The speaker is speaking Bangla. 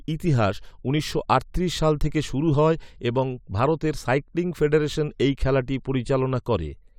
ইতিহাস উনিশশো আটত্রিশ সাল থেকে শুরু হয় এবং ভারতের সাইক্লিং ফেডারেশন এই খেলাটি পরিচালনা করে।